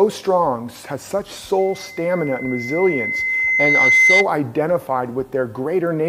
strong, has such soul stamina and resilience and are so identified with their greater